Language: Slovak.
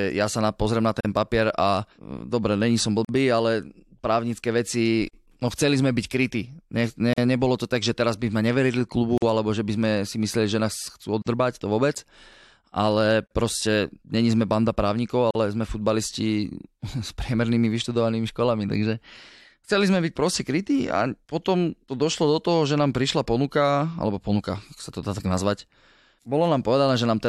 ja sa na, pozriem na ten papier a mm, dobre, není som blbý, ale právnické veci no chceli sme byť krytí. Ne, ne, nebolo to tak, že teraz by sme neverili klubu, alebo že by sme si mysleli, že nás chcú odrbať, to vôbec ale proste není sme banda právnikov, ale sme futbalisti s priemernými vyštudovanými školami, takže chceli sme byť proste krytí a potom to došlo do toho, že nám prišla ponuka, alebo ponuka, ako sa to dá tak nazvať, bolo nám povedané, že nám